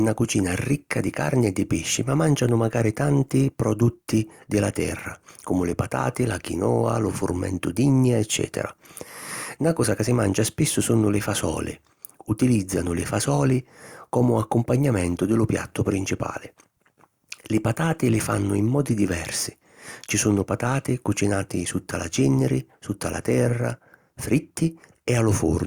na cucina ricca di carni e di pisci ma màncianu macari tanti produtti di la terra comu li patati, la chinoa, lu furmentu d’innia eccètera. Na cosa ca si mancia spissu sunnu li fasoli; utilìzzanu li fasoli comu accumpagnamentu di lu piattu principali. Li patati li fannu in modi diversi: ci sunnu patati cucinati sutta la cìnniri, sutta la terra, fritti e a lu furnu.